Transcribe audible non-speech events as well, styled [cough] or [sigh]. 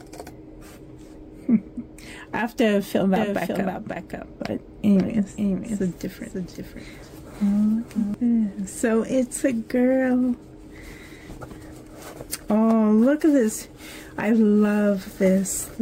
[laughs] I have to fill that back up. But anyways, it's a different Oh, look at this. So it's a girl. Oh, look at this. I love this